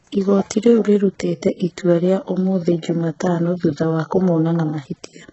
Igoti rĩu rĩrutire itua rĩu ũmũthĩ Jumatano thutha wa kũmona na mahĩtia.